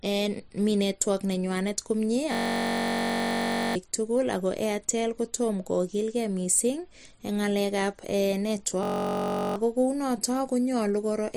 network akomitei komoswek Ako Airtel kotoma kokilgei mising eng nyalekab network ago kou notok konyalu koro